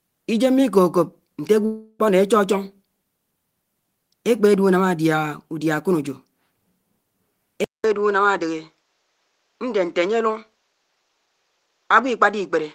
ijèmmè ikòkòp ntè ágwò ná achióñ chióñ èkpè ádè ùnám ádiágá mkpò ákònèjó, èkpè ádé ùnam ádèhè ndè nte ányè dúñ ágwò ikpádá ikpèrè,